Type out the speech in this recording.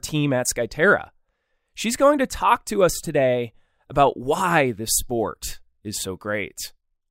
team at Skyterra. She's going to talk to us today about why this sport is so great.